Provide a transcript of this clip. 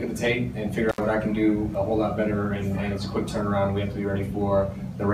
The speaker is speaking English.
at the tape and figure what I can do a whole lot better, and, and it's a quick turnaround. We have to be ready for the